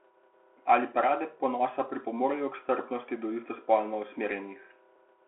Ali parade ponosa pripomorejo k strpnosti do istospolno usmerjenih?